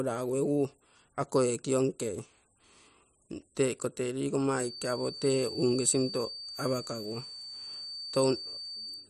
lagu ako ekio nkei. Iko tee ligomma aike apo tee unge sinto apakaguoi,